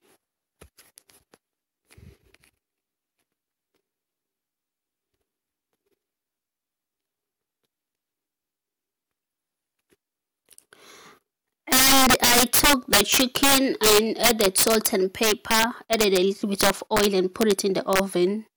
And I took the chicken and added salt and pepper, added a little bit of oil and put it in the oven.